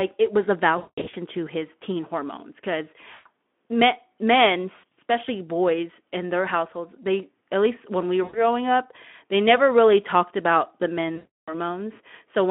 like it was a validation to his teen hormones because men, men, especially boys in their households, they at least when we growing up, they never really talked about the men's hormones. So